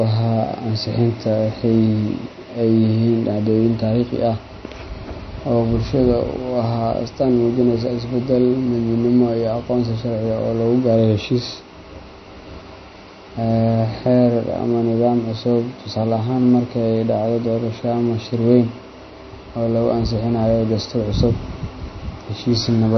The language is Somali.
ahaa ansixinta waxa ay yihiin dhacdooyin taariikhi ah oo bulshada u ahaa astaan muujinaysa isbeddel, midnimo, iyo aqoonsi sharci ah oo lagu gaaray heshiis, xeer ama nidaam cusub. Tusaale ahaan, marka ay dhacdo doorasho ama shir weyn oo lagu ansixinayo dastuur cusub, heshiis